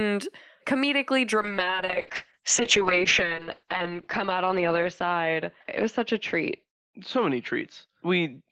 comedically dramatic situation and come out on the other side. It was such a treat. So many treats. We,